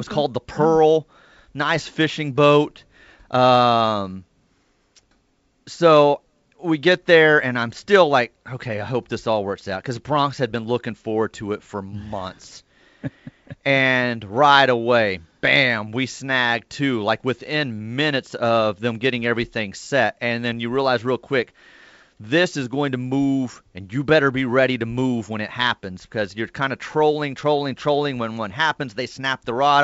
was called the oh. Pearl. Nice fishing boat. Um, so we get there, and I'm still like, okay, I hope this all works out because Bronx had been looking forward to it for months. and right away, bam, we snag two, like within minutes of them getting everything set. And then you realize real quick this is going to move, and you better be ready to move when it happens because you're kind of trolling, trolling, trolling. When one happens, they snap the rod